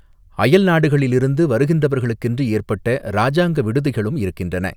அயல் நாடுகளிலிருந்து வருகிறவர்களுக்கென்று ஏற்பட்ட ராஜாங்க விடுதிகளும் இருக்கின்றன.